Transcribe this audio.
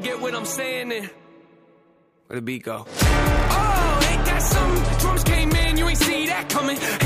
forget what I'm saying and Where the beat go? Oh, ain't that something? Drums came in, you ain't see that coming